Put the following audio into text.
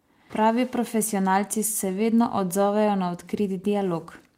Pravi profesionalci se vedno odzovejo na odkrit dialog.